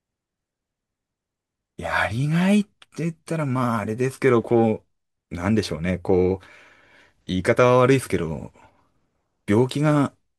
やりがいって言ったら、まああれですけど、こう、なんでしょうね、こう、言い方は悪いですけど、病気が